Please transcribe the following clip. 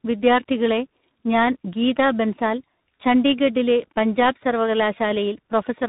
വിദ്യാർത്ഥികളേ ഞാൻ ഗീതാ ബൻസാൽ, ഛണ്ഡീഗഡിലെ പഞ്ചാബ് സർവ്വകലാശാലയിൽ പ്രൊഫസറാണ്.